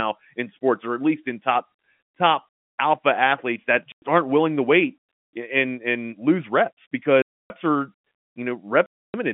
now in sports or at least in top top alpha athletes that just aren't willing to wait and and lose reps because reps are you know reps limited